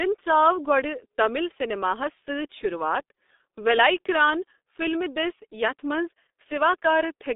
ژاو گۅڈٕ تامِل سیٚنِماہس سۭتۍ شروعات ، وٮ۪لایکران فِلمہِ دٔسۍ یتھ منٛز سِواکارِتِھیکیان،